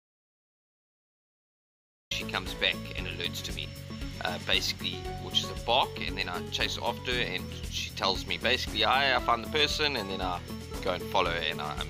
20, she comes back and alerts to me uh, basically, which is a bark, and then I chase after her, and she tells me basically, I, I find the person, and then I go and follow her, and I, I